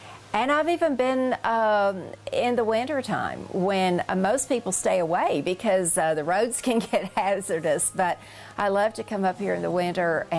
And I've even been um, in the wintertime when uh, most people stay away because uh, the roads can get hazardous. But I love to come up here in the winter